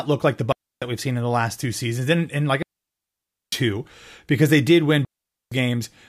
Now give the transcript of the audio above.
look like the that we've seen in the last two seasons. And, and like I to because they did win games